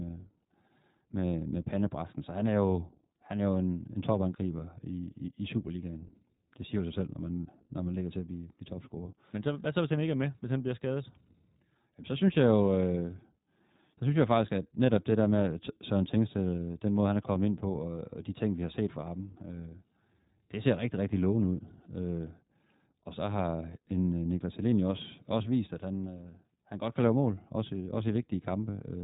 med, med, med pandebræsken. Så han er jo, han er jo en, en topangriber i, i, i Superligaen. Det siger jo sig selv, når man, når man ligger til at blive, blive topscorer. Men så, hvad så, hvis han ikke er med, hvis han bliver skadet? Jamen, så synes jeg jo, øh, der synes jeg faktisk, at netop det der med Søren Tingsted, øh, den måde, han er kommet ind på, og, og de ting, vi har set fra ham, øh, det ser rigtig, rigtig lovende ud. Øh, og så har en øh, Niklas Helene også, også vist, at han, øh, han godt kan lave mål, også, også i vigtige kampe. Øh,